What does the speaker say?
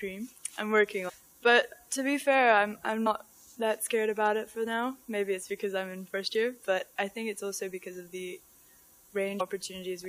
dream. I'm working But to be fair, I'm I'm not that scared about it for now. Maybe it's because I'm in first year, but I think it's also because of the range opportunities we